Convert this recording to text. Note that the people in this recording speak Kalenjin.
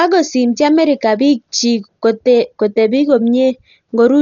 Kakosimchii Amerika piik chiik kotepii komie